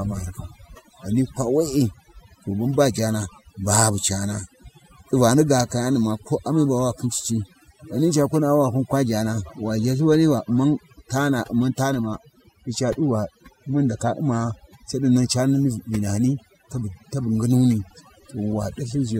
ma rakau, ghani kwa we-e, to in ba jana babu cana t’ivani ga kayana’aa ko ani ba wa khin cici ghani ca nawi ghan kwa khin jana, wa zhalthi wali ba U’mma tana, U’mmau tari ma Sai ca ɗu ba, mun ghi ndaka U’mma turi ma Sai ca ɗu ba, Mun ghi ndaka U’mma shaɗi cani ni Uinahyani tabu nginnuni ɗu wa ɗalthi